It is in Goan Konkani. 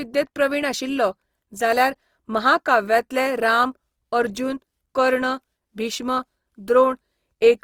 विद्येंत प्रवीण आशिल्लो, जाल्यार महाकाव्यांतले राम, अर्जुन, कर्ण, भीष्म, द्रोण,